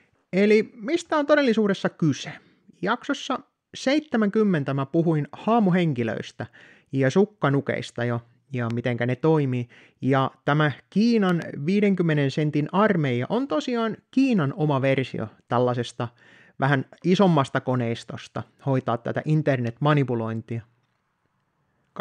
Eli mistä on todellisuudessa kyse? Jaksossa 70 mä puhuin haamuhenkilöistä ja sukkanukeista jo, ja mitenkä ne toimii. Ja tämä Kiinan 50 sentin armeija on tosiaan Kiinan oma versio tällaisesta vähän isommasta koneistosta hoitaa tätä internetmanipulointia.